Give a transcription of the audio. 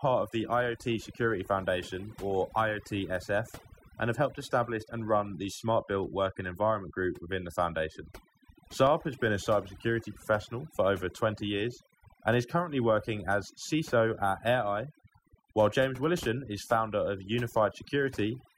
part of the IoT Security Foundation, or IoTSF, and have helped establish and run the Smart Built Working Environment Group within the Foundation. Sarb has been a cybersecurity professional for over 20 years and is currently working as CISO at AirEye, while James Willison is founder of Unified Security